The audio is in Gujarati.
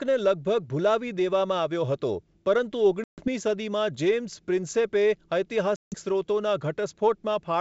લગભગ ભુલાવી દેવામાં આવ્યો હતો, પરંતુ ઓગણીસમી સદીમાં જેમ્સ પ્રિન્સેપે ઐતિહાસિક સ્રોતોના ઘટસ્ફોટમાં ફાળો